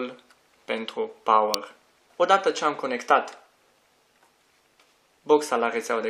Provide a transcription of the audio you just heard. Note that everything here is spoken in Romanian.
pentru power. Odată ce am conectat boxa la rețeaua de